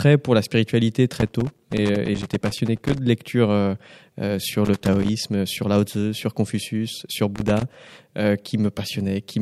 attraits pour la spiritualité très tôt. Et, j'étais passionné que de lecture sur le taoïsme, sur Lao Tzu, sur Confucius, sur Bouddha, qui me passionnait, qui